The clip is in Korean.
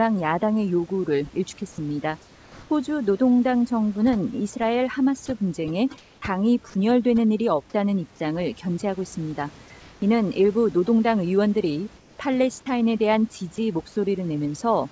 야당의 요구를 일축했습니다. 호주 노동당 정부는 이스라엘 하마스 분쟁에 당이 분열되는 일이 없다는 입장을 견제하고 있습니다. 이는 일부 노동당 의원들이 팔레스타인에 대한 지지 목소리를 내면서